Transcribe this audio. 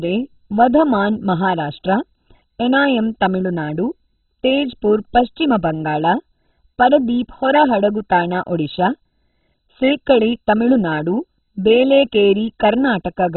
Vadhavan Maharashtra Enayam Tamil Nadu, Tezpur ಪಶ್ಚಿಮ ಬಂಗಾಳ, ಪರದೀಪ್ ಹೊರ ಹಡಗು ತಾಣ ಒಡಿಶಾ, ಸಿರ್ಕಝೈ ತಮಿಳುನಾಡು ಬೇಲೇಕೇರಿ ಕರ್ನಾಟಕ